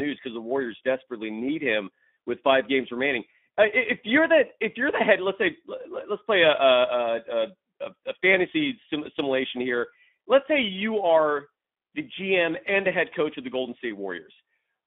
news because the Warriors desperately need him with five games remaining. Uh, if you're the if you're the head, let's say let's play a, a, a, a a, a fantasy sim- simulation here. Let's say you are the GM and the head coach of the Golden State Warriors.